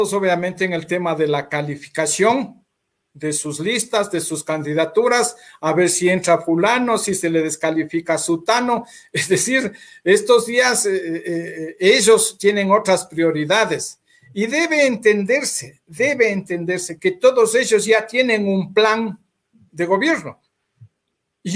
obviamente en el tema de la calificación de sus listas, de sus candidaturas, a ver si entra fulano, si se le descalifica sutano. Es decir, estos días eh, eh, eh, ellos tienen otras prioridades. Y debe entenderse, debe entenderse que todos ellos ya tienen un plan de gobierno. yo